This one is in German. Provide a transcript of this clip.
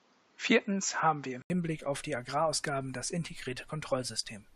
Viertens haben wir im Hinblick auf die Agrarausgaben das Integrierte Kontrollsystem.